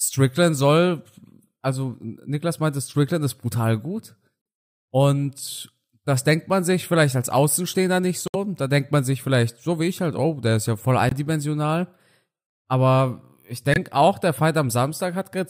Strickland soll, also Niklas meinte, Strickland ist brutal gut. Und das denkt man sich vielleicht als Außenstehender nicht so. Da denkt man sich vielleicht, so wie ich halt, oh, der ist ja voll eindimensional. Aber ich denke auch, der Fight am Samstag hat